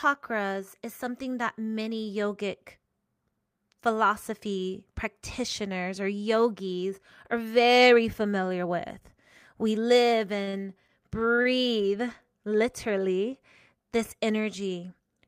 chakras is something that many yogic philosophy practitioners or yogis are very familiar with. We live in breathe literally this energy.